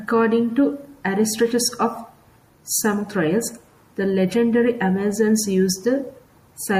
According to Aristarchus of Samothrace, the legendary Amazons used the